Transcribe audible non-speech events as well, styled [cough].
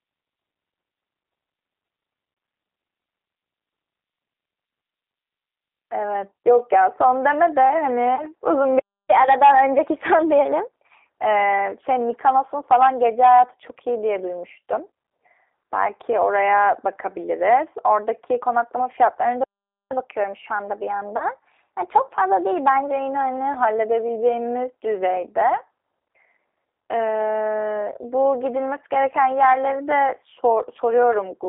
Evet, yok ya son deme de hani uzun bir aradan önceki [laughs] son diyelim. Ee, şey Mikonos'un falan gece hayatı çok iyi diye duymuştum. Belki oraya bakabiliriz. Oradaki konaklama fiyatlarına da bakıyorum şu anda bir yandan. Yani çok fazla değil bence yine hani halledebileceğimiz düzeyde. Ee, bu gidilmesi gereken yerleri de sor- soruyorum